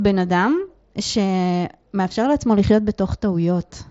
בן אדם שמאפשר לעצמו לחיות בתוך טעויות.